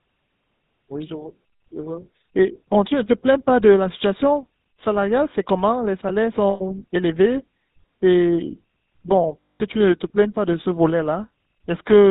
Oui, je, vois. je vois. Et bon, tu ne te plains pas de la situation salariale, c'est comment? Les salaires sont élevés et bon, que tu ne te plains pas de ce volet-là, est-ce